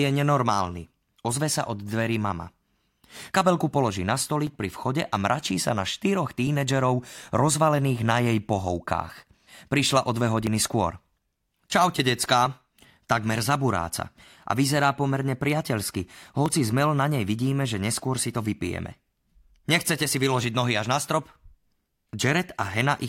je nenormálny. Ozve sa od dverí mama. Kabelku položí na stolík pri vchode a mračí sa na štyroch tínedžerov rozvalených na jej pohovkách. Prišla o dve hodiny skôr. Čaute, decka, takmer zaburáca a vyzerá pomerne priateľsky, hoci zmel na nej vidíme, že neskôr si to vypijeme. Nechcete si vyložiť nohy až na strop? Jared a Hena ich